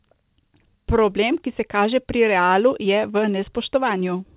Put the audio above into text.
Problem, ki se kaže pri Realu, je v nespoštovanju.